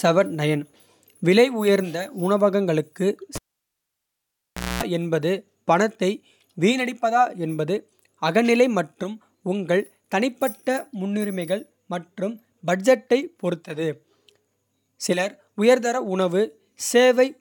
விலையுயர்ந்த உணவகங்களுக்குச் என்பது பணத்தை வீணடிப்பதா என்பது அகநிலை மற்றும். உங்கள் தனிப்பட்ட முன்னுரிமைகள் மற்றும் பட்ஜெட்டைப். பொறுத்தது சிலர் உயர்தர உணவு சேவை